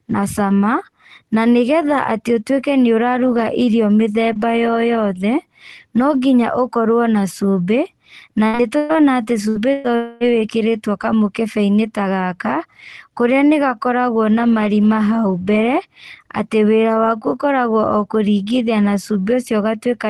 na cama, na nĩgetha atĩ ũtuĩke nĩũraruga irio mĩthemba yoyothe, nonginya ũkorwo na cumbĩ, na nĩtũrona atĩ cumbĩ ta nĩwĩkĩrĩtwo kamũkebeinĩ ta gaka, kũrĩa nĩgakoragwo na marima hau mbere, atĩ wĩra waku ũkoragwo o kũringithia na cumbĩ ũgatuĩka